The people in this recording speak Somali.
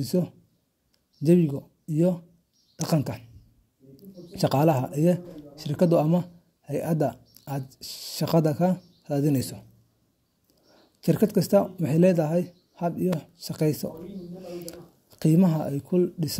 jawiga iyo dhaqanka shaqada ee shirkadda ama hay’adda aad shaqada ka raadinayso. Shirkad kasta waxay leedahay hab ay u shaqeyso, qiimayaal ay ku dhisan